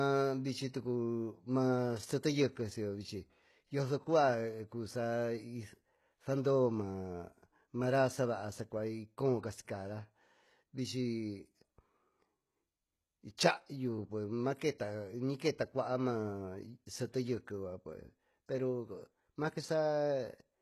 vichy tacu ma yeke siyyoyosucua y saandoo maraa sabaa sacua y coon casicara vichy chayu maketa y chayumaketa cua ma sete yeke make